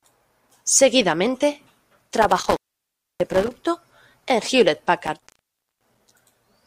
Seguidamente, trabajó producto en Hewlett-Packard.